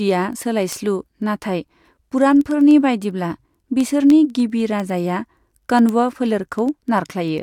गुदिया सोलायस्लु, नाथाइ पुराणफोरनि बायदिब्ला, बिसोरनि गिबि राजाया कण्व फोलेरखौ नारख्लायो।